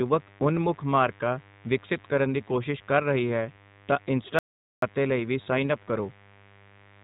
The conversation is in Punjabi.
ਯੁਵਕ ਉਨ-ਮੁੱਖ ਮਾਰਕਾ ਵਿਕਸਿਤ ਕਰਨ ਦੀ ਕੋਸ਼ਿਸ਼ ਕਰ ਰਹੀ ਹੈ, ਤਾਂ ਇੰਸਟਾਗ੍ਰਾਮ ਖਾਤੇ ਲਈ ਵੀ ਸਾਈਨ ਅੱਪ ਕਰੋ।